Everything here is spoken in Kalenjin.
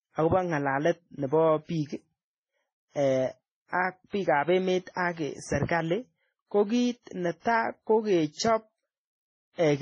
akobo ng'alalet ne bo biik eeh ak biikab emet ak serikali ko kit netai kokechob eeh